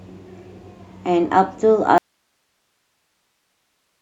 and Abdul